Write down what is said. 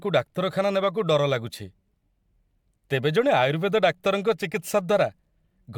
ଡାକ୍ତରଖାନା ନେବାକୁ ଡର ଲାଗୁଛି, ତେବେ ଜଣେ ଆୟୁର୍ବେଦ ଡାକ୍ତରଙ୍କ ଚିକିତ୍ସା ଦ୍ୱାରା